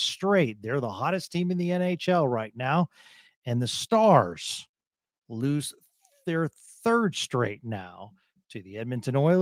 straight. They're the hottest team in the NHL right now, and the Stars lose their third straight now to the Edmonton Oilers,